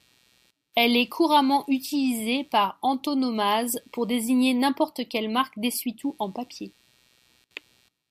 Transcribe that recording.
Elle est couramment utilisée par antonomase pour désigner n'importe quelle marque d'essuie-tout en papier.